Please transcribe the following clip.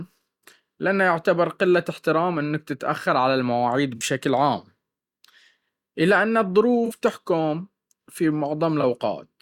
لأنه يعتبر قلة احترام انك تتأخر على المواعيد بشكل عام الا ان الضروف تحكم في معضم الأوقات